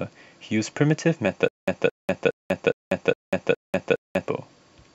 he used primitive methods invisible